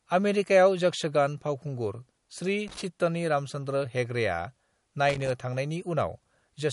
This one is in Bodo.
आमेरिकायाव यक्षगान फावखुंगुर श्री चित्तनी रामचंद्र हेगड़ेआ नायनो थांनायनि उनाव